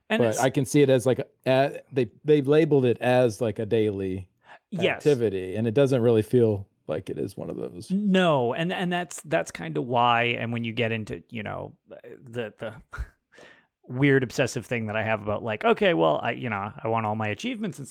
and but i can see it as like a, a, they they labeled it as like a daily activity, yes. and it doesn't really feel like it is one of those. No, and and that's that's kind of why. And when you get into you know the the weird obsessive thing that I have about like okay, well I you know I want all my achievements and